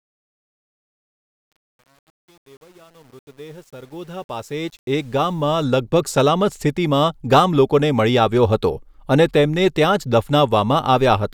પાછળથી પાકિસ્તાન સરકારે જણાવ્યું કે દેવૈઆનો મૃતદેહ સરગોધા પાસે જ એક ગામમાં લગભગ સલામત સ્થિતિમાં ગામલોકોને મળી આવ્યો હતો અને તેમને ત્યાં જ દફનાવવામાં આવ્યા